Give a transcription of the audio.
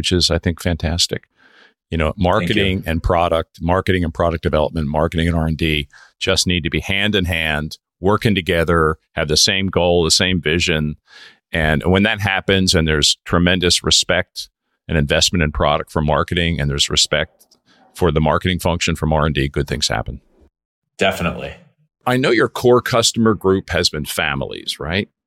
which is I think fantastic. You know, marketing you. and product, marketing and product development, marketing and R&D just need to be hand in hand, working together, have the same goal, the same vision. And when that happens and there's tremendous respect and investment in product for marketing and there's respect for the marketing function from R&D, good things happen. Definitely. I know your core customer group has been families, right?